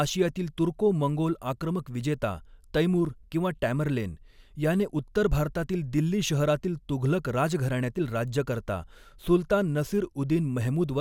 आशियातील Turco Mongol आक्रमक विजेता तैमूर किंवा टॅमरलेन, याने उत्तर भारतातील दिल्ली शहरातील तुघलक राजघराण्यातील राज्यकर्ता सुलतान नसीर उदिन मेहमूदवर